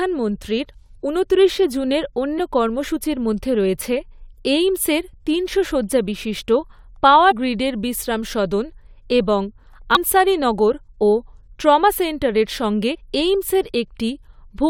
প্রধানমন্ত্রীর ঊনত্রিশে জুনের অন্যান্য কর্মসূচির মধ্যে রয়েছে এইম্সের তিনশো শয্যাবিশিষ্ট পাওয়ার গ্রিডের বিশ্রাম সদন এবং আনসারিনগর ও ট্রমা সেন্টারের সঙ্গে এইম্সের একটি